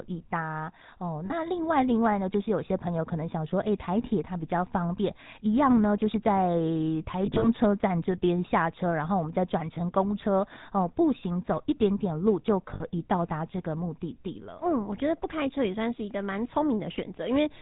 以搭哦。那另外，另外呢，就是有些朋友可能想说，哎，台铁它比较方便，一样呢，就是在台中车站这边下车，然后我们再转乘公车哦，步行走一点点路就可以到达这个目的地了。嗯，我觉得不开车也算是一个蛮聪明的选择，因为